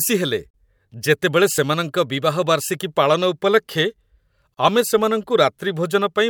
ଖୁସି ହେଲେ, ଯେତେବେଳେ ସେମାନଙ୍କ ବିବାହ ବାର୍ଷିକୀ ପାଳନ ଉପଲକ୍ଷେ ଆମେ ସେମାନଙ୍କୁ ରାତ୍ରିଭୋଜନ ପାଇଁ